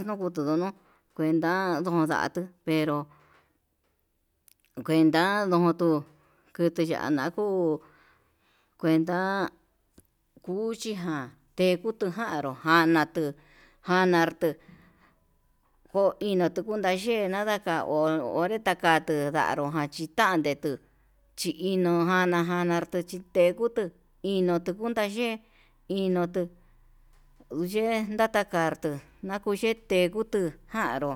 kunutunu kuenta ndundatuu venro kuenta ndón, kutu kutuu yana'a kuu kuenta kuchi ján tekuu tukutujaro njana tuu, jarnatuu kuinu kuenta nayee yenaka'o onre takatuu ndanrado chí, tandetuu chi ino jana jana artechekutu inuu tukundaye inutu ndaye ndata kartuu nakuye tekutu nanru